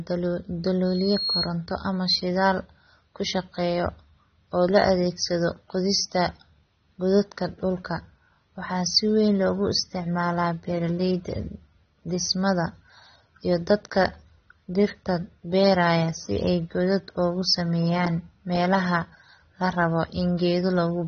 daloliyo goranta ah ama shidal, ku shaqayoh oo la adagsadoh qodista gododka dulka, waxaa sii wan ku isticmalah baralyda, dismada iyo dadka dirta bariyo sii aya godod ogu samayan malaha laa rabah ina gado lagu